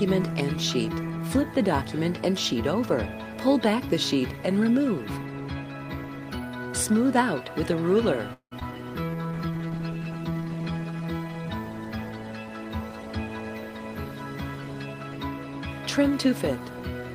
and sheet. Flip the document and sheet over. Pull back the sheet and remove smooth out with a ruler. Trim to fit.